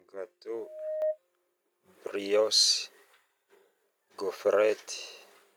gateau, briosi, gôfrety,